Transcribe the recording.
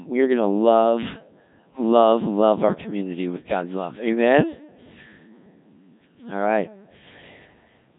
We are going to love, love, love our community with God's love. Amen? All right.